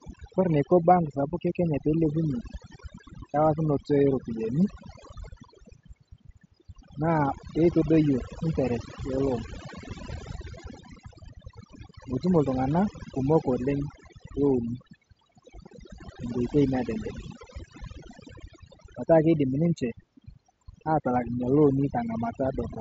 Kore neko bank sapuk e Kenya peelepunye rewakunoto eeropiyiani, naa peeitodoyuo intrest e loons, meetumo ltung'ana kumok oleng' looni tenkoitoi nalelek, petaaa keidim ninche aatalak nena looni teng'amata dorop.